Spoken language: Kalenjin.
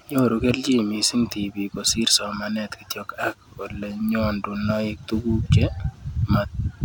Nyoru kelchin mising' tipik kosir somanet kityo ak ole nyondunoi tuguk che